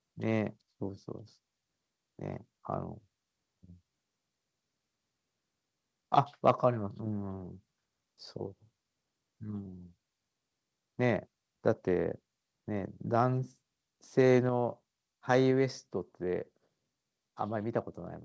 ねそうそうそう。ねあの、あ、わかります。うん。そう。うん。ねだって、ね男性のハイウエストってあんまり見たことないも